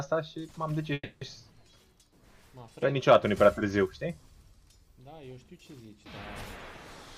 asta și m-am decis. Pe niciodată nu i prea târziu, știi? Da, eu știu ce zici, dar...